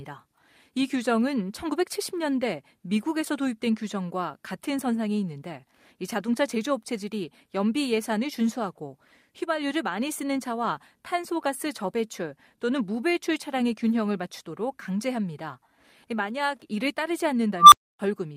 이 규정은 1970년대 미국에서 도입된 규정과 같은 선상에 있는데 이 자동차 제조업체들이 연비 예산을 준수하고 휘발유를 많이 쓰는 차와 탄소가스 저배출 또는 무배출 차량의 균형을 맞추도록 강제합니다. 만약 이를 따르지 않는다면 벌금이